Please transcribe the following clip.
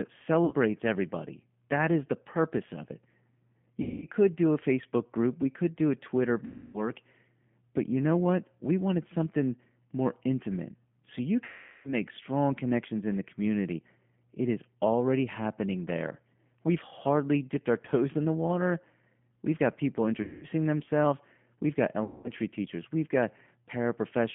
know celebrates everybody. That is the purpose of it. Yet could do a Facebook group, we could do a Twitter network, but you know what? We wanted something more intimate so you make strong connections in the community. It is already happening there. We've hardly dipped our toes in the water. We've got people introducing themselves. We've got elementary teachers. We've got paraprofessionals,